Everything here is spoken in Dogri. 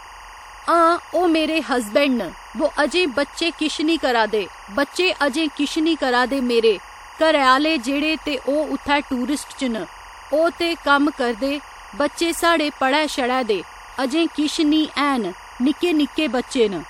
हां ओह्‌ मेरे हस्बैंड न बो अजें बच्चे किश नि करा दे बच्चे अजें किश नि करा दे मेरे घरे आह्‌ले जेह्ड़े ते ओह् उत्थै टूरिस्ट च न ओह् ते कम्म करदे बच्चे साढ़े पढ़ै शड़ै दे अजें किश नि हैन निक्के निक्के बच्चे न